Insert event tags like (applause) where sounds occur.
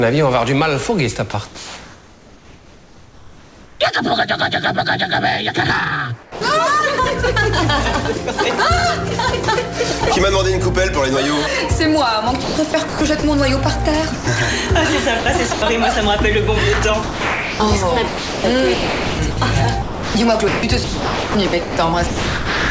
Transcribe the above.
mon avis, on va avoir du mal à le fourguer cet appart. Non (laughs) Qui m'a demandé une coupelle pour les noyaux C'est moi, moi qui préfère que je jette mon noyau par terre. ah, c'est sympa ces soirées, moi ça me rappelle le bon vieux temps. Oh, ce qu'on mmh. euh, Dis-moi Chloé, tu te souviens du premier mec que t'as embrassé